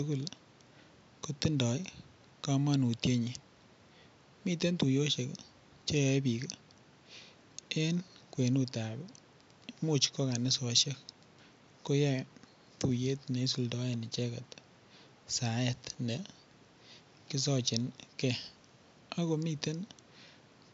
kotindoi komonutienyin, miten tuyosiek cheyoe biik en kwenutab, imuch kokanisosiek koyoe tuyet neisuldoen icheget saet nekisochingee, akomiten